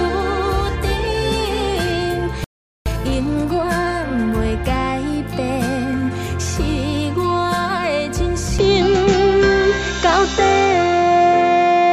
浮沉，因我。